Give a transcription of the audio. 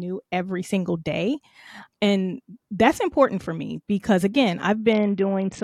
new every single day. And that's important for me because, again, I've been doing